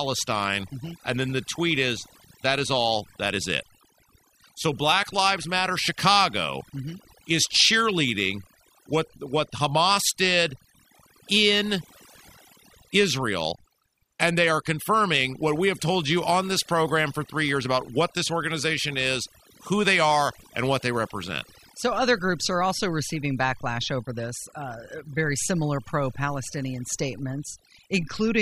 Palestine. Mm-hmm. And then the tweet is, that is all, that is it. So Black Lives Matter Chicago mm-hmm. is cheerleading what what Hamas did in Israel and they are confirming what we have told you on this program for 3 years about what this organization is, who they are and what they represent. So, other groups are also receiving backlash over this uh, very similar pro Palestinian statements, including